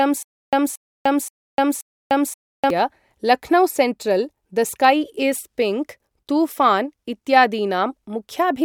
'Lucknow central', 'the sky is pink', 'Toofan' इत्यादीनां मुख्याभिनेता